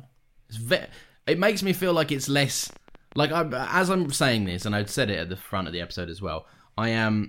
Ve- it makes me feel like it's less like I as I'm saying this, and I'd said it at the front of the episode as well. I am